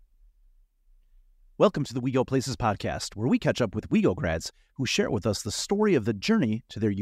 Welcome to the WeGo Places podcast, where we catch up with WeGo grads who share with us the story of the journey to their